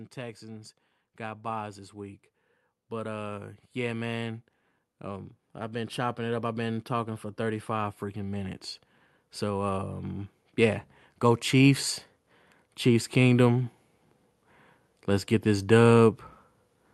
and Texans got buys this week. But uh, yeah, man. Um, I've been chopping it up. I've been talking for thirty five freaking minutes. So um, yeah, go Chiefs, Chiefs Kingdom. Let's get this dub.